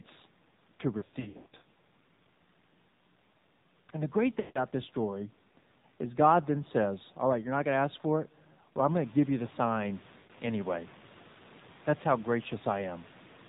to receive it. And the great about this story is God then says, All right, you're not going to ask for it? Well, I'm going to give you the sign anyway. That's how gracious I am.